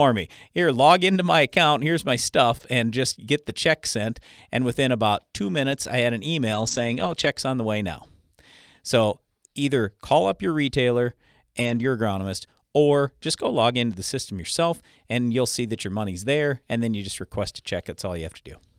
me. Here, log into my account. Here's my stuff and just get the check sent. And within about two minutes, I had an email saying, oh, check's on the way now. So either call up your retailer and your agronomist, or just go log into the system yourself and you'll see that your money's there and then you just request a check. That's all you have to do.